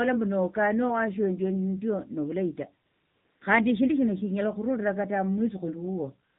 mbu nokane owasho ndio novulayi ta khandi eshindu shino shinyala okhurulira kata mumwitsukhulu huo